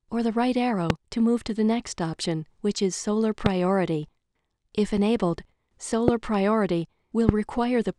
or the right arrow to move to the next option, which is solar priority. If enabled, solar priority will require the